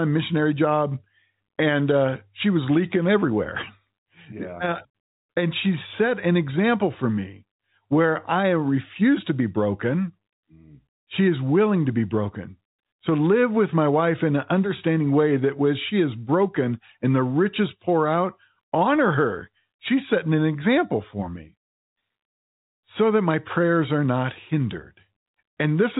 missionary job, and uh, she was leaking everywhere. Yeah. Uh, and she set an example for me where I refuse to be broken, mm. she is willing to be broken. So live with my wife in an understanding way that when she is broken and the riches pour out, honor her. She's setting an example for me so that my prayers are not hindered. And this